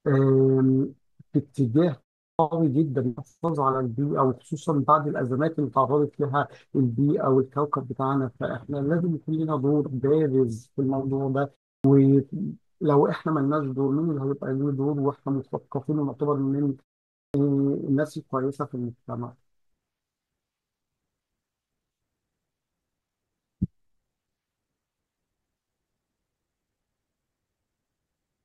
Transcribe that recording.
آم، في اتجاه قوي جدا للحفاظ على البيئه وخصوصا بعد الازمات اللي تعرضت لها البيئه والكوكب بتاعنا فاحنا لازم يكون لنا دور بارز في الموضوع ده ولو احنا ما لناش دور مين اللي هيبقى له دور واحنا مثقفين ونعتبر من الناس الكويسه في المجتمع